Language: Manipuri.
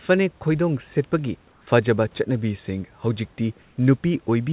ꯐꯅꯦꯛ ꯈꯣꯏꯗꯣꯡ ꯁꯦꯠꯄꯒꯤ ꯐꯖꯕ ꯆꯠꯅꯕꯤꯁꯤꯡ ꯍꯧꯖꯤꯛꯇꯤ ꯅꯨꯄꯤ